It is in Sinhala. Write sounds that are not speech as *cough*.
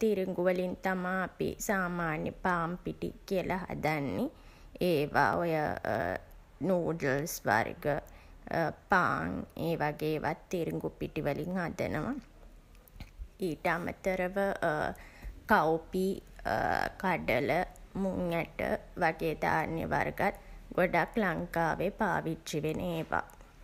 තිරිඟු වලින් තමා අපි සාමාන්‍ය පාන් පිටි කියලා හදන්නේ. ඒවා ඔය *hesitation* නූඩ්ල්ස් වර්ග *hesitation* පාන් ඒ වගේ ඒවත් තිරිඟු පිටි වලින් හදනවා. ඊට අමතරව *hesitation* කව්පි *hesitation* කඩල, මුං ඇට වගේ ධාන්‍ය වර්ගත් ගොඩක් ලංකාවේ පාවිච්චි වෙන ඒවා.